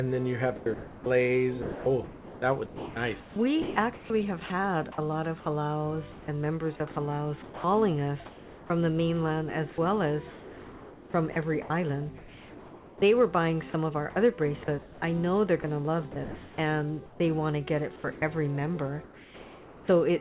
And then you have your leis. Oh, that would look nice. We actually have had a lot of halaus and members of halaus calling us from the mainland as well as from every island they were buying some of our other bracelets. I know they're going to love this and they want to get it for every member. So it